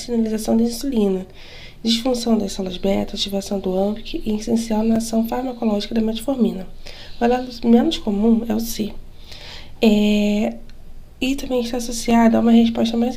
sinalização da insulina, disfunção das células beta, ativação do AMPK e essencial na ação farmacológica da metformina. O alelo menos comum é o C. É, e também está associada a uma resposta mais